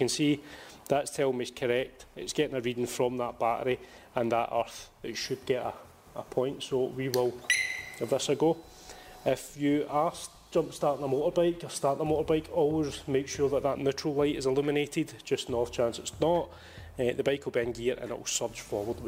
can see, that's telling me it's correct. It's getting a reading from that battery and that earth. It should get a, a point, so we will give this a go. If you are jump starting a motorbike or starting a motorbike, always make sure that that neutral light is illuminated, just an off chance it's not. Uh, the bike will bend gear and it will surge forward,